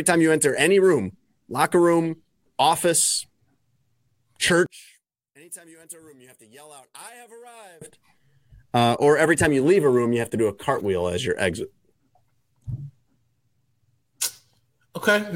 time you enter any room, locker room, office, church, anytime you enter a room, you have to yell out, "I have arrived," uh, or every time you leave a room, you have to do a cartwheel as your exit. Okay,